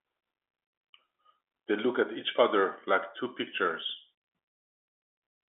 They look at each other, like two pictures.